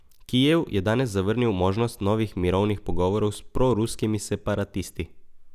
Kijev je danes zavrnil možnost novih mirovnih pogovorov s proruskimi separatisti.